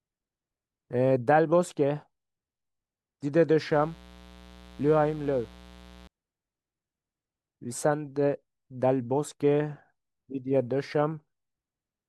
Ee, Del Bosque, Didier Deschamps, Joachim Löw. Vicente Del Bosque, Didier Deschamps.